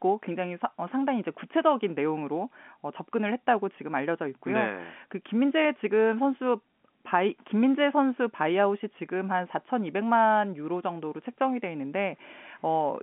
굉장히 어, 상당히 이제 구체적인 내용으로 어, 접근을 했다고 지금 알려져 있고요. 네. 그 김민재 지금 선수 바이, 김민재 선수 바이아웃이 지금 한 4,200만 유로 정도로 책정이 돼 있는데 어